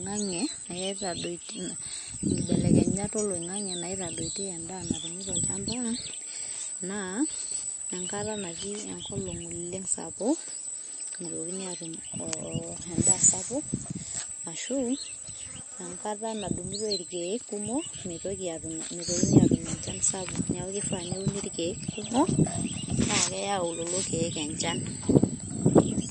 oloing'ange, naitadotie inkibelekenyat oloing'ange naitadoitie endaa natumi tolchamba, naa, enkata nati enkolong oleng sapuk ,mitokini atum endaa sapuk ashu enkata nadungitoi ilkeek kumok. mitokini atum enchan sapuk. niaku kifaa neuni ilkeek kumok na keyau lelo kek enchan.